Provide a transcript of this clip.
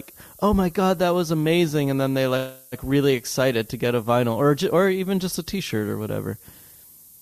"Oh my god, that was amazing!" and then they like, like really excited to get a vinyl or or even just a T-shirt or whatever.